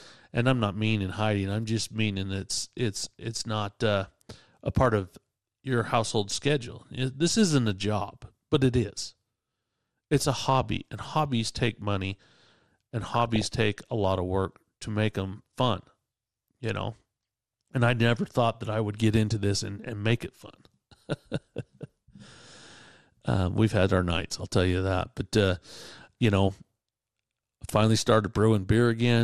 and i'm not mean in hiding i'm just meaning it's it's it's not uh, a part of your household schedule this isn't a job but it is. It's a hobby, and hobbies take money, and hobbies take a lot of work to make them fun, you know? And I never thought that I would get into this and, and make it fun. Uh, we've had our nights, I'll tell you that. But, uh, you know, finally started brewing beer again,